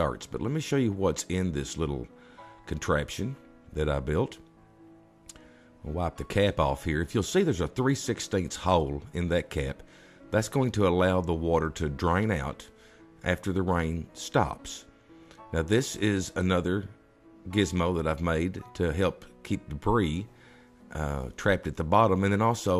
starts. But let me show you what's in this little contraption that I built. I'll wipe the cap off here. If you'll see, there's a 3 16 hole in that cap that's going to allow the water to drain out after the rain stops. Now, this is another gizmo that I've made to help keep debris uh, trapped at the bottom and then also